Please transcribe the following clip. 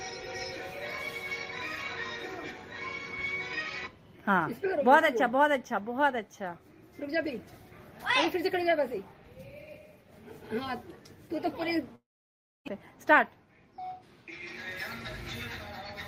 हां बहुत अच्छा बहुत अच्छा बहुत अच्छा रुक जा भी ओए फिर से खड़ी जा बस हां तू तो पूरी रहा तो स्टार्ट